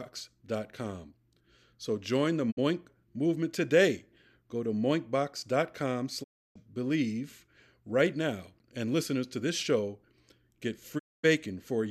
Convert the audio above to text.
moinkbox.com. So join the Moink movement today. Go to moinkbox.com slash believe right now. And listeners to this show Get free bacon for a